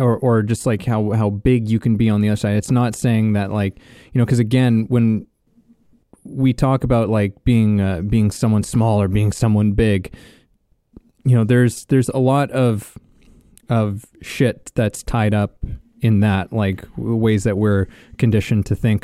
or, or just like how, how big you can be on the other side. It's not saying that like, you know, cause again, when we talk about like being, uh, being someone small or being someone big, you know, there's there's a lot of of shit that's tied up in that, like ways that we're conditioned to think